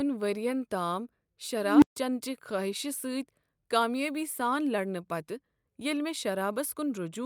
ؤرین تام شراب چینہٕ چہ خٲہشہ سۭتۍ کامیٲبی سان لڑنہٕ پتہٕ ییٚلہ مےٚ شرابس کن رجوع